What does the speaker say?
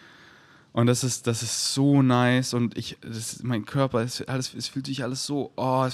Und das ist, das ist so nice und ich, das, mein Körper, es, alles, es fühlt sich alles so, oh, es